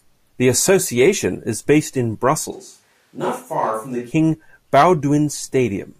The association is based in Brussels, not far from the King Baudouin Stadium.